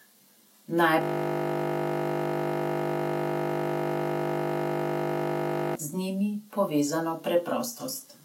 Najbrž z njimi povezano preprostost.